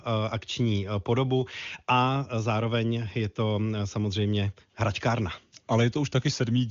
akční podobu a zároveň je to samozřejmě hračkárna ale je to už taky sedmý